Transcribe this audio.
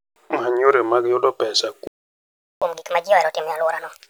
Many yore mag yudo pesa kuom gik ma ji ohero timo e alworano.